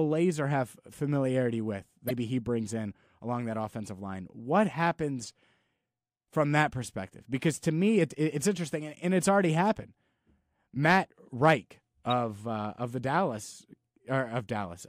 Lazor have familiarity with maybe he brings in along that offensive line? What happens from that perspective? Because to me, it, it, it's interesting, and, and it's already happened. Matt Reich of uh, of the Dallas or of Dallas